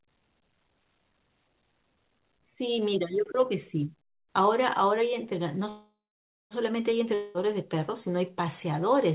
Sí, mira, yo creo que sí. Ahora, ahora hay entrena- no solamente hay entrenadores de perros, sino hay paseadores